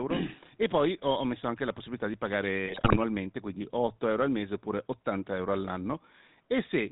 euro e poi ho, ho messo anche la possibilità di pagare annualmente, quindi 8 euro al mese oppure 80 euro all'anno e se